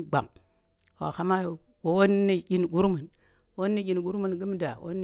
gwang, wa kha ma won nu̱ ɗyin kurmun, won nu̱ ɗyin kurmun ƙu̱m da, won nu̱